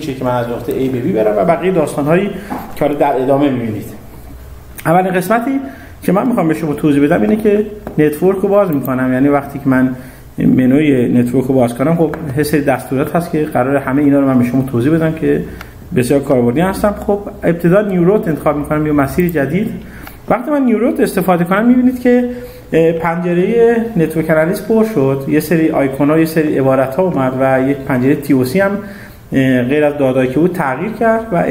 که من از نقطه A به B برم و بقیه هایی که کار در ادامه میبینید اولین قسمتی که من میخوام به شما توضیح بدم اینه که نتورک رو باز میکنم یعنی وقتی که من منوی نتورک رو باز کنم خب حس دستورات هست که قرار همه اینا رو من به شما توضیح بدم که بسیار کاربردی هستم خب ابتدا نیوروت انتخاب میکنم یه مسیر جدید وقتی من نیورود استفاده کنم میبینید که پنجره نتورک انالیز پر شد یه سری آیکون ها یه سری عبارت ها اومد و یک پنجره تی هم غیر از دادایی که بود تغییر کرد و